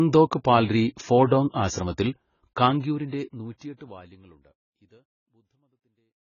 ധോക് പാൽരി ഫോഡോംഗ് ആശ്രമത്തിൽ കാംഗ്യൂരിന്റെ നൂറ്റിയെട്ട് വാല്യങ്ങളുണ്ട്, ഇത് ബുദ്ധമതത്തിന്റെ